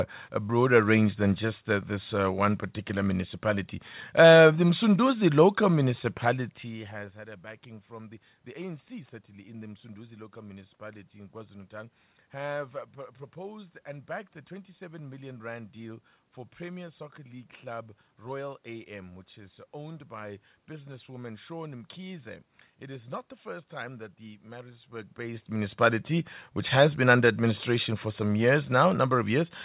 a broader range than just uh, this uh, one particular municipality. Uh, the Msunduzi local municipality has had a backing from the, the ANC, certainly in the Msunduzi local municipality in KwaZulu Natal, have pr- proposed and backed the 27 million Rand deal for Premier Soccer League club Royal AM, which is owned by businesswoman Shauwn Mkhize. It is not the first time that the maritzburg based municipality, which has been under administration for some years now, number of years,